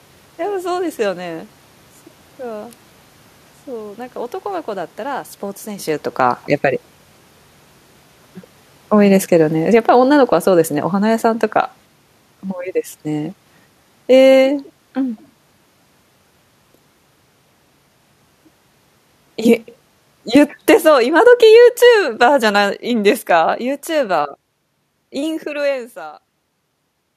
やっぱそうですよね。なんか、そう、なんか男の子だったらスポーツ選手とか、やっぱり多いですけどね。やっぱり女の子はそうですね、お花屋さんとか多いですね。えー、うん、い言ってそう、今時 YouTuber じゃないんですか ?YouTuber。インフルエンサ